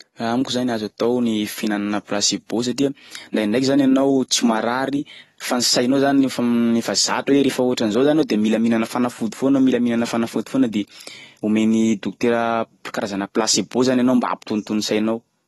Amiko zany azo atao ny fihinanana placebo satria ndraindraiky zany ianao tsy marary fa ny sainao zany efa efa zatra hoe rehefa ohatran'izao zany nao de mila mihinana fanafody foana, mila mihinana fanafody foana de omen'ny dokotera karazana placebo zany anao mba hampitonitony sainao.